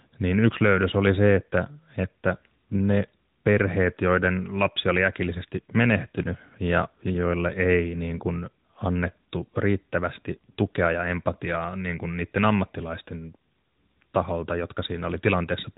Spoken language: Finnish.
Niin yksi löydös oli se, että, että ne perheet, joiden lapsi oli äkillisesti menehtynyt ja joille ei niin kuin annettu riittävästi tukea ja empatiaa niin kuin niiden ammattilaisten taholta, jotka siinä oli tilanteessa